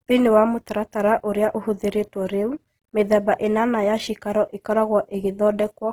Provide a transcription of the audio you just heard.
Thĩinĩ wa mũtaratara ũrĩa ũhũthĩrĩtwo rĩu, mĩthemba ĩnana ya cĩikaro ĩkoragwo ĩgĩthondekwo